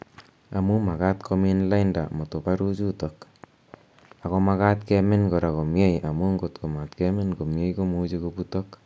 amu magat komin lainda matuparu chutok ago magat kemin kora komie amu ngot ko memin komie komuche koputok.